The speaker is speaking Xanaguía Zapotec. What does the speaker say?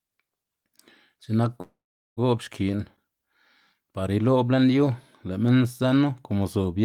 X̱i'k nak go'b xki'n par ilo'b lën yu, lë' minn sdzenu, komo zob